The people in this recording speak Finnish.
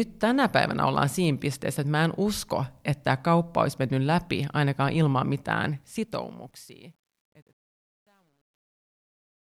nyt tänä päivänä ollaan siinä pisteessä, että mä en usko, että tämä kauppa olisi mennyt läpi ainakaan ilman mitään sitoumuksia. että tämä on mun mielestä kuin niinku hyvä esimerkki,